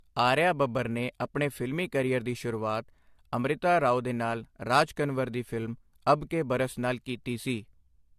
ਆਰੀਆ ਬੱਬਰ ਨੇ ਆਪਣੇ ਫਿਲਮੀ ਕੈਰੀਅਰ ਦੀ ਸ਼ੁਰੂਆਤ ਅੰਮ੍ਰਿਤਾ ਰਾਓ ਦੇ ਨਾਲ ਰਾਜ ਕੰਵਰ ਦੀ ਫਿਲਮ 'ਅਬ ਕੇ ਬਰਸ' ਨਾਲ ਕੀਤੀ ਸੀ।